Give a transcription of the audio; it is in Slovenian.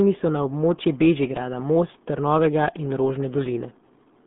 so na območju Bežigrada, Most, Trnovega in Rožne doline.